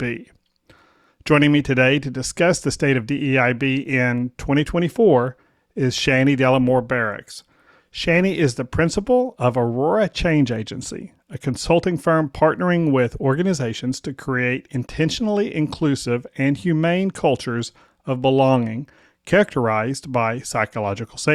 Joining me today to discuss the state of DEIB in 2024 is Shani Dellimore Barrax. Shani is the principal of Aurora Change Agency, a consulting firm partnering with organizations to create intentionally inclusive and humane cultures of belonging characterized by psychological